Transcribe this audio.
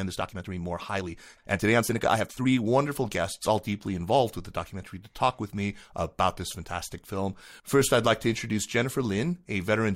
this documentary more highly. And today on Sinica, I have three wonderful guests, all deeply involved with the documentary, to talk with me about this fantastic film. First, I'd like to introduce Jennifer Lin, a veteran